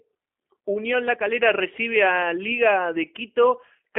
Unión la Calera recibe a Liga de Quito